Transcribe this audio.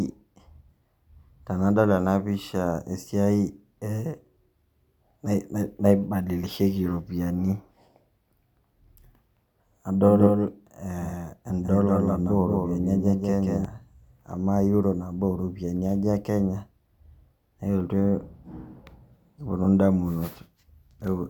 tenadol ena pisha esiai naibadilisheki iropiani, adol ndollar nabo o ropiani aja e kenya ama euro nabo ropiani aja e kenya, neeku eeltu eponu ndamunot